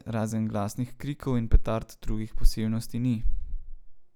razen glasnih krikov in petard, drugih posebnosti ni.